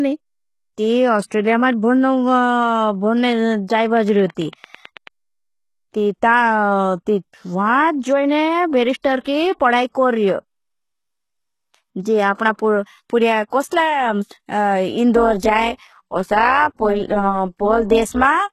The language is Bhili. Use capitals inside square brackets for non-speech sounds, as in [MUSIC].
नहीं ती अस्ट्रेडिया में भुनने जाई। भाज रही होती ती ता वहाँ जोईने बेरिश्टर की पड़ाई कोर रही हो। जी आपना [HESITATION] पुर्या कोसले इंदोर जाई उसा पोल। देश मा